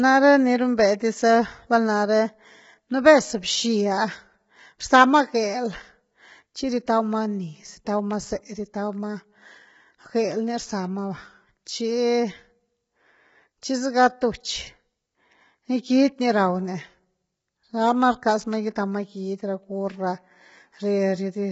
Nare ni run be diza vel nare, nú vez bxye ah rza ma gel tchi rietaw ma niz, rietaw ma zéh rietaw ma, gel ni rza ma va, tchi–tchi zega túch, ni gidy ni raw ni, la gama rcaz ma gitaw ma gidy ra gur ra, rye –rye